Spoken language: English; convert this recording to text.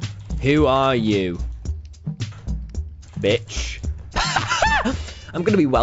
Who are you? Bitch. I'm gonna be